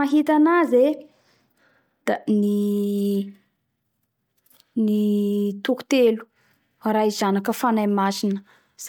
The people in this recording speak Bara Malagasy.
mahita anazy e da ny ny ny toko telo Ray Zanaka Fanahy Masina